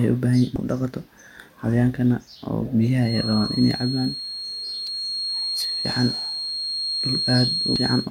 Aya u bathanyahin u daqatoh xawayankana biyaha, Aya raban Ina cabaan sufican duul aad u fican